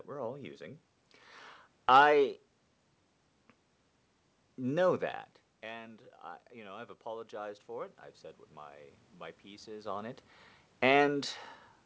we're all using i know that and I, you know, I've apologized for it. I've said what my my piece is on it, and